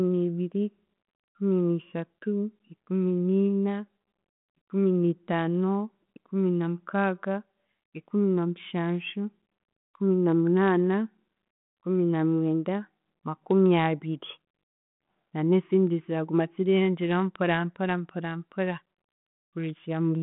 kuminiibiri, kuminiishatu, ikuminiina, ikuminiitaano, ikuminamukaaga, ikuminamushanju, kuminamunaana, kuminamwenda, makumyabiri na n'ezindi ziraguma zireyongyeraho mpora mpora mpora kurugiirira